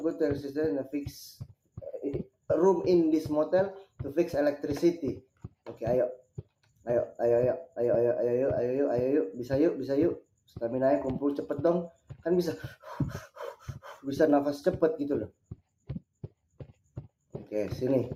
go to electricity and fix eh, room in this motel to fix electricity oke okay, ayo ayo ayo ayo ayo ayo ayo ayo ayo ayo ayo bisa yuk bisa yuk stamina kumpul cepet dong kan bisa bisa nafas cepat gitu loh oke sini